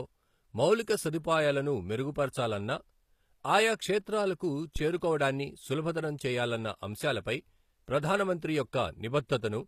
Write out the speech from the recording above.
మౌలిక సదుపాయాలను మెరుగుపరచాలన్న, ఆయా క్షేత్రాలకు చేరుకోవడాన్ని సులభతరం చేయాలన్న అంశాలపై ప్రధాన మంత్రి యొక్క నిబద్ధతను